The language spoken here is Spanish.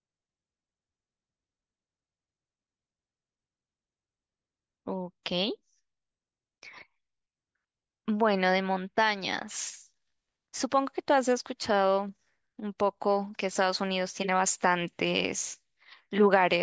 Ok. Bueno, de montañas. Supongo que tú has escuchado un poco que Estados Unidos tiene bastantes lugares